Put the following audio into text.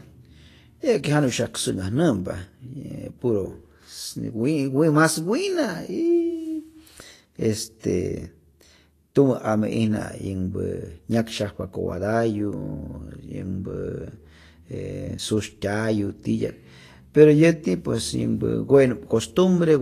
yä'ki janu'syak sä'nhajnämpa, e puro wi wi mas wina iiiii este tumä ame'ijna yänhpä nyaksyajpa kowatayu, ooo yänhpäää sustyayu titya'p, pero yäti pues yänhpä we'nu'p costumbre,